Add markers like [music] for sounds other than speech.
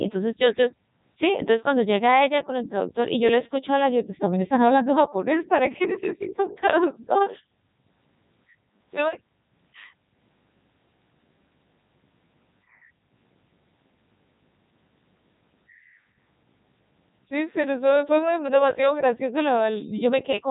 entonces yo, yo- sí, entonces cuando llega ella con el traductor y yo le escucho hablar, yo, pues también están hablando japonés, [laughs] ¿para qué necesito un traductor? Yo me- sí, pero eso fue muy- demasiado gracioso, la- y yo me quedé como